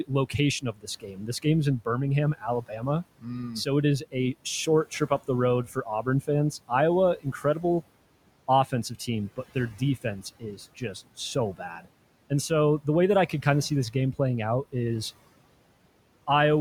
location of this game. This game's in Birmingham, Alabama. Mm. So it is a short trip up the road for Auburn fans. Iowa, incredible offensive team, but their defense is just so bad. And so the way that I could kind of see this game playing out is